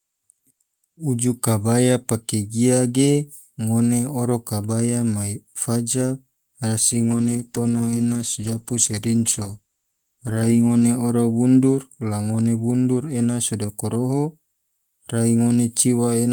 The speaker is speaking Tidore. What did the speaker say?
Uju kabaya pake giya ge, ngone oro kabaya mai faja rasi ngone tono ena sujapu se rinso, rai ngone oro bundur la ngone bundur ena sado koroho, rai ngone ciwa ena